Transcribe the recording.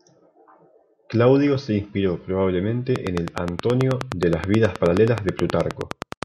Claudio se inspiró probablemente en el "Antonio" de las "Vidas paralelas" de Plutarco.